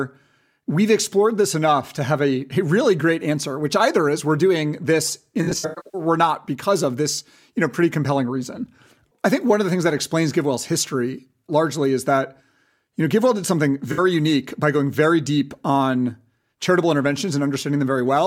we've explored this enough to have a, a really great answer, which either is we're doing this in this area or we're not because of this, you know, pretty compelling reason. I think one of the things that explains GiveWell's history largely is that you know GiveWell did something very unique by going very deep on charitable interventions and understanding them very well.